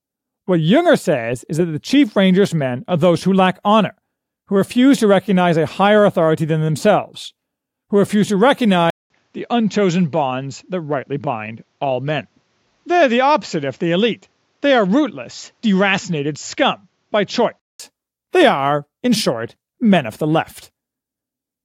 What Jünger says is that the chief ranger's men are those who lack honor, who refuse to recognize a higher authority than themselves, who refuse to recognize the unchosen bonds that rightly bind all men. They're the opposite of the elite, they are rootless, deracinated scum by choice. They are, in short, men of the left.